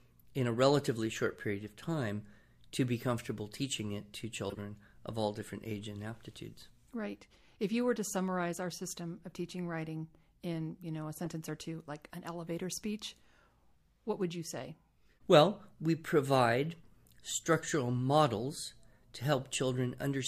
in a relatively short period of time to be comfortable teaching it to children of all different age and aptitudes. Right. If you were to summarize our system of teaching writing in, you know, a sentence or two, like an elevator speech, what would you say? Well, we provide structural models to help children